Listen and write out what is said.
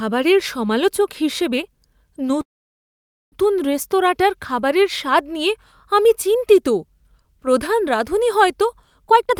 খাবারের সমালোচক হিসেবে নতুন রেস্তোরাঁটার খাবারের স্বাদ নিয়ে আমি চিন্তিত। প্রধান রাঁধুনি হয়তো কয়েকটা